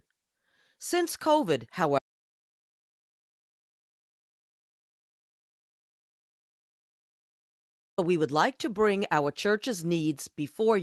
Since COVID, however, we would like to bring our church's needs before